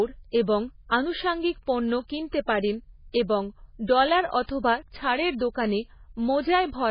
এবং আনুষঙ্গিক পণ্য কিনতে পারেন এবং ডলার অথবা ছাড়ের দোকানে মোজায়